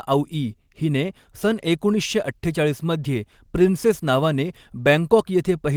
Piyaoui हिने सन एकोणीसशे अठ्ठेचाळीस मध्ये प्रिन्सेस नावाने बँकॉक येथे